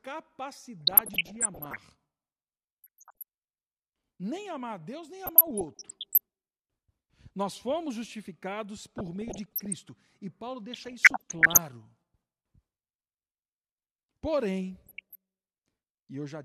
capacidade de amar. Nem amar a Deus, nem amar o outro. Nós fomos justificados por meio de Cristo. E Paulo deixa isso claro. Porém, e eu já